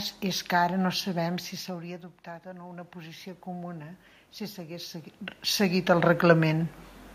és que ara no sabem si s'hauria adoptat o no una posició comuna si s'hagués seguit el reglament.